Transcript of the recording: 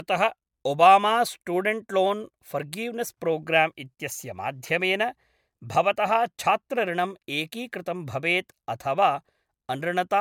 Obama student loan forgiveness program इत्यस्य माध्यमेन भवतः छात्रऋणम् एकीकृतं भवेत् अथवा अनृणता